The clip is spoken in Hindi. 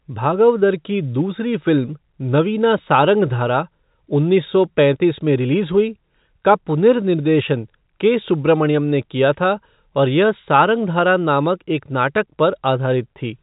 भागवदर की दूसरी फ़िल्म नवीना सारंगधारा उन्नीस सौ पैंतीस में रिलीज़ हुई, का पुनर्निर्देशन के. सुब्रमण्यम ने किया था और यह सारंगधारा नामक एक नाटक पर आधारित थी।